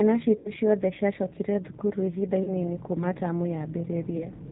citũ ciothe ciacokire thukuru ihinda inini kuma tamu yambĩrĩrie